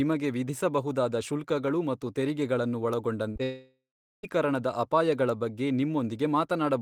ನಿಮಗೆ ವಿಧಿಸಬಹುದಾದ ಶುಲ್ಕಗಳು ಮತ್ತು ತೆರಿಗೆಗಳನ್ನು ಒಳಗೊಂಡಂತೆ ನಗದೀಕರಣದ ಅಪಾಯಗಳ ಬಗ್ಗೆ ನಿಮ್ಮೊಂದಿಗೆ ಮಾತನಾಡಬಹುದು.